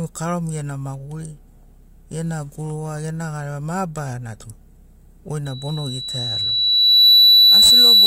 karomu gena maguri gena guruga gena gareva mabarana tu goina bono gitaia logo asi logo